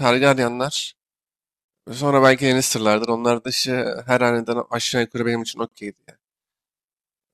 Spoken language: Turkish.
tarihi arayanlar. Sonra belki yeni sırlardır. Onlar dışı her aniden aşağı yukarı benim için okeydi. Yani.